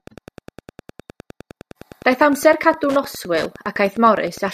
Daeth amser cadw noswyl, ac aeth Morris